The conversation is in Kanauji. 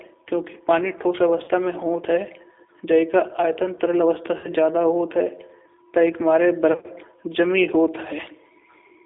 क्यौंकि पानी ठोस अवस्था में होत है। जई का आयतन तरल अवस्था ज़्यादा होत है। यई के मारे बर्फ जमी होत है।